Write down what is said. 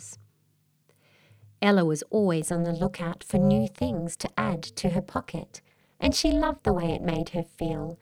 Ella was always on the lookout for new things to add to her pocket, and she loved the way it made her feel